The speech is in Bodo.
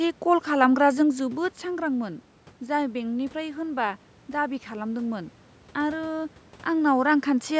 कल खालामग्राजों जोबोद सांग्रांमोन, जाय बेंकनिफ्राय होनना दाबि खालामदोंमोन आरो आंनाव रांखान्थियारि